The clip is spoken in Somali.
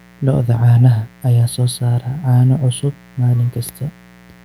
Lo'da caanaha ayaa soo saara caano cusub maalin kasta.